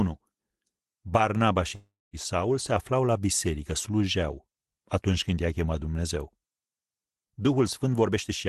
1. Barnaba și Saul se aflau la biserică, slujeau, atunci când i-a chemat Dumnezeu. Duhul Sfânt vorbește și